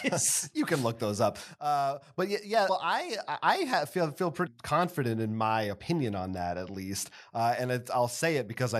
changes. you can look those up. Uh, but yeah, yeah, well, I I have, feel feel pretty confident in my opinion on that at least, uh, and I'll say it because I